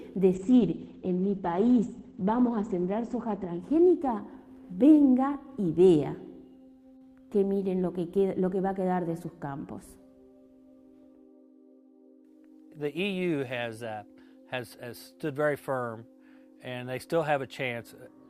decir en mi país vamos a sembrar soja transgénica, venga y vea que miren lo que, lo que va a quedar de sus campos. The EU uh, has, stood very firm and they still have a chance